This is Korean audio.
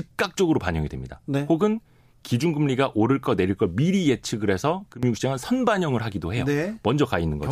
즉각적으로 반영이 됩니다. 네. 혹은 기준금리가 오를 거 내릴 거 미리 예측을 해서 금융시장은 선반영을 하기도 해요. 네. 먼저 가 있는 거죠.